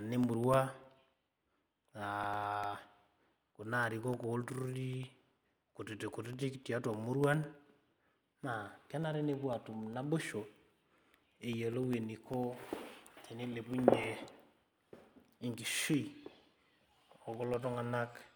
anemurua uh kuna arikok olturruri kutiti kutitik tiatua muruan naa kenare nepuo atum naboisho eyiolou eniko tenilepunyie enkishui okulo tung'anak